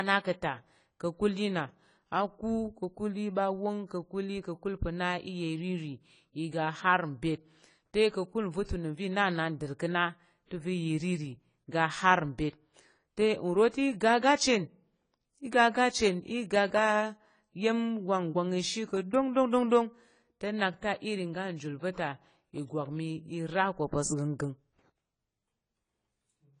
na ka̱ ta ka̱kul yi ka̱kul yi pa̱ na i ya iriri iga har mbyet. Te ka̱kul nva ta unəm vi i na nnandən ka̱ na te uva̱ i ya iriri iga har mbyet te nro te iga aga chen iga aga chen iga iya̱m ga gwang ishi pa̱ ɗongɗong ɗongɗon, te nak te a iri ngga njul va̱ ta ìgwak mi i ra ko pa̱ gənggəng.